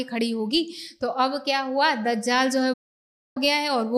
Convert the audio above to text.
खड़ी होगी तो अब क्या हुआ दज्जाल जो है गया है और वो